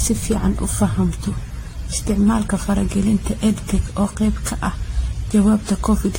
si fiican u fahamto isticmaalka faragelinta EdTech oo qayb ka ah jawaabta Covid